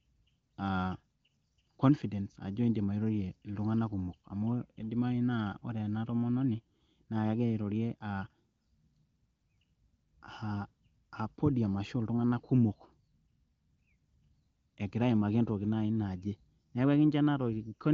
ore ena tomononi naa kegira airori podium naaji naje, neeku ekincho ena